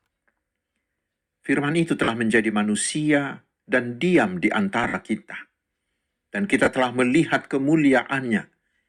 Firman itu telah menjadi manusia dan diam di antara kita. Dan kita telah melihat kemuliaannya,